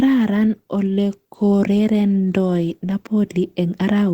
Kokararan ole kourerendoi Napoli eng arawet